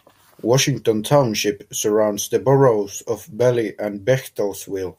Washington Township surrounds the boroughs of Bally and Bechtelsville.